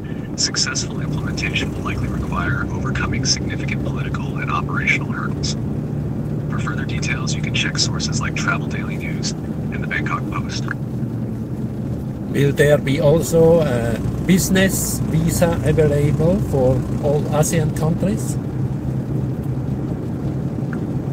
successful implementation will likely require overcoming significant political and operational hurdles. For further details, you can check sources like Travel Daily News and the Bangkok Post. Will there be also a business visa available for all ASEAN countries?